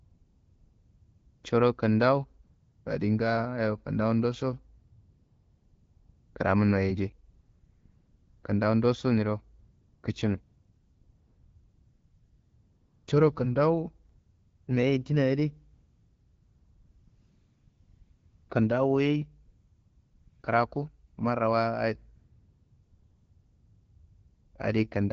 coro kintawu adi ngaayo kintawu nduso, kiram noyi nji, kintawu nduso niro kici no, coro kintawu meyi yindi n adi, kintawu wuyi kiraku marawayid, adi kintawu